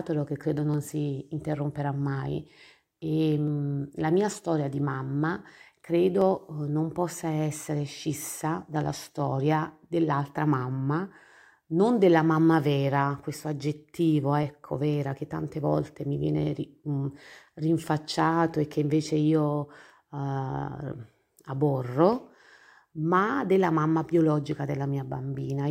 che credo non si interromperà mai. E, ehm, la mia storia di mamma credo eh, non possa essere scissa dalla storia dell'altra mamma, non della mamma vera, questo aggettivo, ecco, vera, che tante volte mi viene ri, mh, mm, rinfacciato e che invece io uh, aborro, ma della mamma biologica della mia bambina.